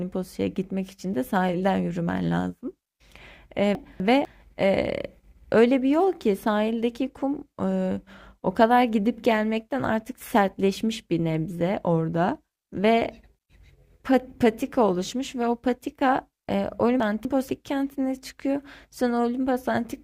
Olimpos'a gitmek için de sahilden yürümen lazım. E, ve e, öyle bir yol ki sahildeki kum e, o kadar gidip gelmekten artık sertleşmiş bir nebze orada ve pat- patika oluşmuş ve o patika e, Olimpos Antik Kenti'ne çıkıyor. Sonra Olimpos Antik